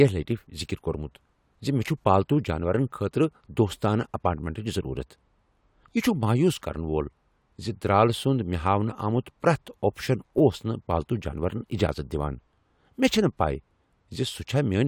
لٹہ ذکر کوٚرمت ز مےٚ چھُ پالتو جانورن خٲطرٕ دوستانہٕ اپارٹمنٹٕچ ضرورت۔ یہ چھ مایوس کرن وول ز درال سند مےٚ ہاونہٕ آمت پرٛیتھ آپشن اوس نہٕ پالتو جانورن اجازت دوان۔ مےٚ چھنہٕ پَے ز سہ چھا میٲنۍ